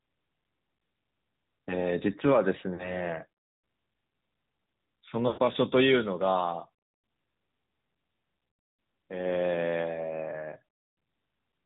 えー実はですね、その場所というのが、えー